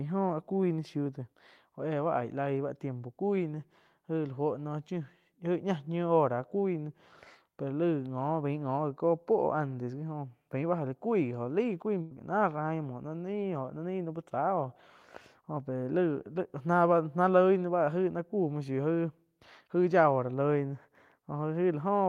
baíh oh áh cui ná shiuh de óh éh áih laih bá tiempo cui náh jai la fuo noh chiuh, ña, ñiu hora cui náh pe laig ngo já có puoh antes gi oh faih báh já la cuig gi oh laig cuih ná por que náh rai muo ná naih óh náh naih uh tsá oh jóh peh laig ná. ná loihh ná bá aigh ná cu muo shiu aig-aig yáh hora loih náh jo aih la jo